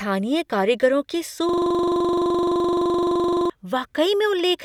स्थानीय कारीगरों की सूक्ष्म वाकई में उल्लेखनीय